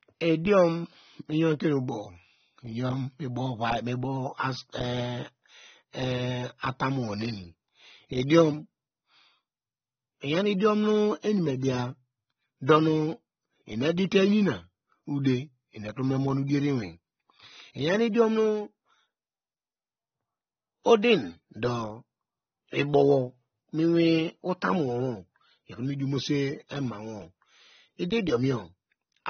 Idiom miyon ke enibow eva mebow idiom, iyin idiom nu eni me diya doenina nu ode eni ekrome mon oder iwin iyan idom nu odidu mibomwo miwi utany wowo, kromidiomo se emawo ide idiom yo